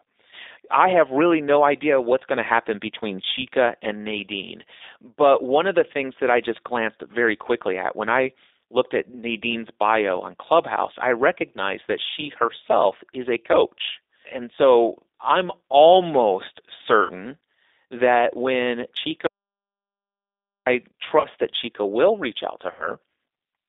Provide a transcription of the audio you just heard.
I have really no idea what's going to happen between Chika and Nadine. But one of the things that I just glanced very quickly at when I looked at Nadine's bio on Clubhouse, I recognized that she herself is a coach. And so I'm almost certain that when Chika I trust that Chika will reach out to her